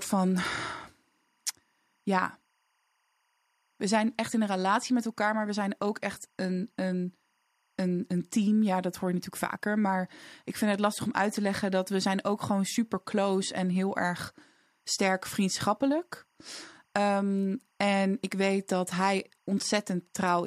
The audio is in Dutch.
van, ja, we zijn echt in een relatie met elkaar, maar we zijn ook echt een, een, een, een team. Ja, dat hoor je natuurlijk vaker. Maar ik vind het lastig om uit te leggen dat we zijn ook gewoon super close en heel erg sterk vriendschappelijk. Um, en ik weet dat hij ontzettend trouw